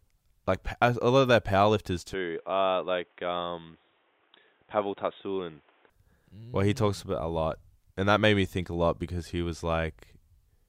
like a lot of their powerlifters too. Uh, like um, Pavel Tsatsouline, mm. well he talks hmm. about a lot, and that made me think a lot because he was like